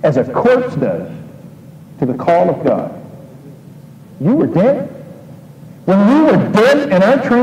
as a corpse does to the call of God. You were dead. When we were dead in our